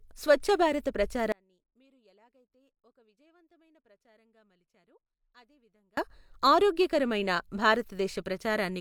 స్వఛ్ఛభారత ప్రచారాన్ని ఆరోగ్యకరమైన భారతదేశ ప్రచారాన్ని